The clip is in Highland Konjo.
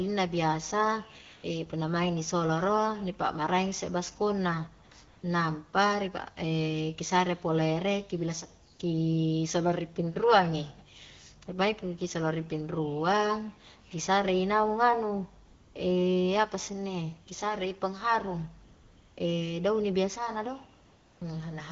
biasa punna maing ni soloro ni pa' maraeng isse baskom na nampa ri pa ki sare pole ere kibilasa ki solori pinruang i ki solori pinruang, kisare i naung anu apa isse inni kisare i pengharum downy biasana do, na